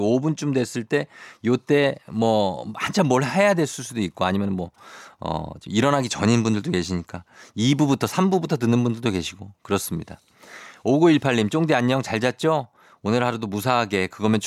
5분쯤 됐을 때 요 때 뭐 한참 뭘 해야 됐을 수도 있고 아니면 뭐 어, 일어나기 전인 분들도 계시니까 2부부터 3부부터 듣는 분들도 계시고 그렇습니다. 5918님 쫑디 안녕 잘 잤죠? 오늘 하루도 무사하게 그거면